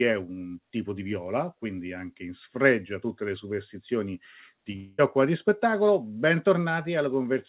che è un tipo di viola, quindi anche in sfregio a tutte le superstizioni di chi occupa di spettacolo. Bentornati alle